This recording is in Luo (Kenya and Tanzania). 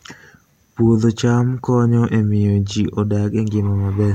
Puodho cham konyo e miyo ji odag e ngima maber